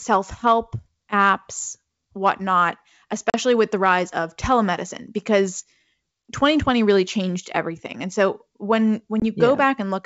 self help apps, whatnot especially with the rise of telemedicine because 2020 really changed everything. And so when when you go yeah. back and look